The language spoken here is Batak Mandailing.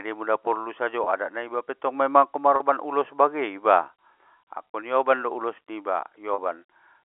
dei, mula sajo porlu adat nai iba pettong memang angkon maroban ulos bage iba, angkon iobando ulos niba, ioban!